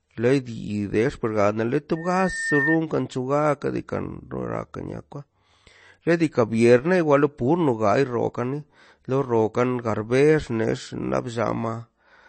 leidii dexꞌ perga ḻetu bas xunkaꞌ chuba kadikan roraka niakwaꞌ edikaꞌ viernə waḻa purno hay rokane ḻo rokanə garbex nex naꞌ bllama